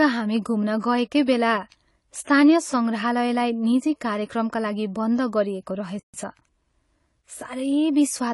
हामी घुम्न गएकै बेला स्थानीय सङ्ग्रहालयलाई निजी कार्यक्रमका लागि बन्द गरिएको रहेछ। साह्रै बिस्वाद